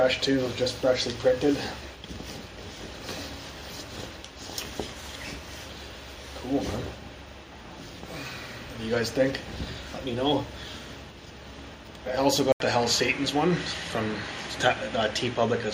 fresh too, just freshly printed. Cool, man. What do you guys think? Let me know. I also got the Hell Satan's one from uh, TeePublic as